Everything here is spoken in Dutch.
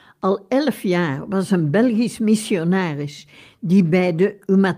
Al elf jaar was een Belgisch missionaris die bij de